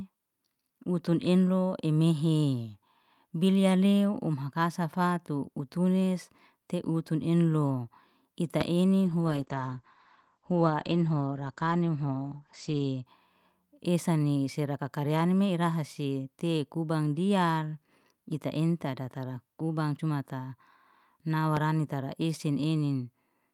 utun enlo emehe. Billialew um hakasafatu, utu nes- te utun enlo, ita enin huwa eta enho rakanimho, si esani si rakakar yanme rahase tekubang diyal, ita'en tadakara kubang, cumata nawarani tara esen enin